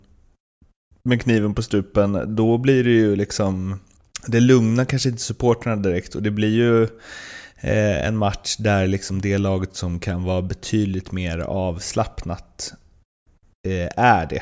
med kniven på strupen, då blir det ju liksom det lugnar kanske inte supporterna direkt och det blir ju eh, en match där liksom det laget som kan vara betydligt mer avslappnat eh, är det.